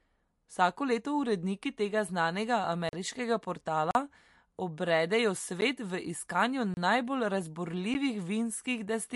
Vsako leto uredniki tega znanega ameriškega portala obredejo svet v iskanju najbolj razburljivih vinskih